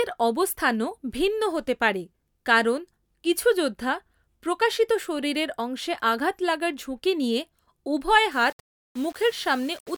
অবস্থানও ভিন্ন হতে পারে, কারণ কিছু যোদ্ধা প্রকাশিত শরীরের অংশে আঘাত লাগার ঝুঁকি নিয়ে উভয় হাত মুখের সামনে